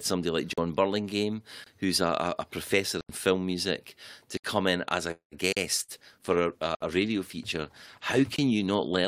somebody like Jon Burlingame, who's a, a, professor film music, to come in as a guest for a, a radio feature, how can you not learn